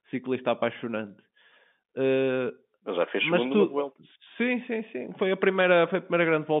ciclista apaixonante. Uh, eh, mas já fez mas tu... Vuelta. Sim, sim, sim. Foi a primeira, foi a primeira grande